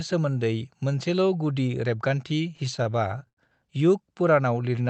सोमोनदै मोनसेल' गुदि रेबगान्थि हिसाबा युग पुराणाव लिरनानै